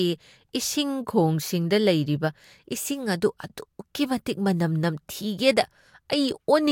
ꯏꯁꯤꯡ ꯈꯣꯡꯁꯤꯡꯗ ꯂꯩꯔꯤꯕ ꯏꯁꯤꯡ ꯑꯗꯨ ꯑꯗꯨꯛꯀꯤ ꯃꯇꯤꯛ ꯃꯅꯝ ꯅꯝꯊꯤꯒꯦꯗ ꯑꯩ